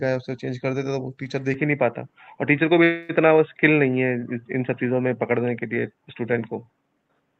है उससे चेंज कर देते तो वो टीचर देख ही नहीं पाता और टीचर को भी इतना वो स्किल नहीं है इस- इन सब चीज़ों में पकड़ने के लिए स्टूडेंट को